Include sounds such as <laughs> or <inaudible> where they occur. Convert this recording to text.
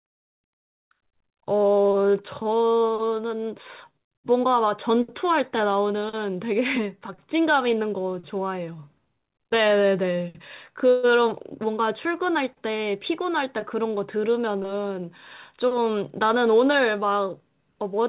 어, 저는 뭔가 막 전투할 때 나오는 되게 <laughs> 박진감 있는 거 좋아해요. 네네네. 그럼 뭔가 출근할 때, 피곤할 때 그런 거 들으면은 좀 나는 오늘 막 어,